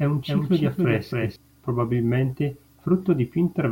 è un ciclo di affreschi, probabilmente frutto di più interventi